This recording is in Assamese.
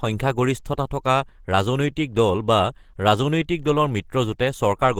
সংখ্যাগৰিষ্ঠতা থকা ৰাজনৈতিক দল বা ৰাজনৈতিক দলৰ মিত্ৰজোঁটে চৰকাৰ